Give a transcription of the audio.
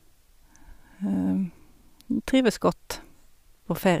Trives godt på ferie